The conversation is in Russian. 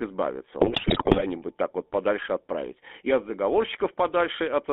избавиться, лучше их куда куда-нибудь так вот подальше отправить. И от заговорщиков подальше, от